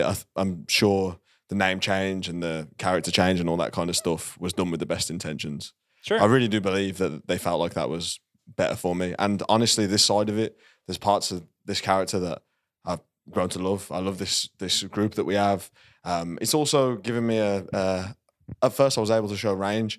I am sure the name change and the character change and all that kind of stuff was done with the best intentions. Sure. I really do believe that they felt like that was better for me. And honestly, this side of it, there's parts of this character that I've grown to love. I love this this group that we have. Um, it's also given me a, a. At first, I was able to show range,